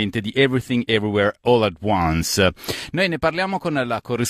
di Everything Everywhere All at Once. Noi ne parliamo con la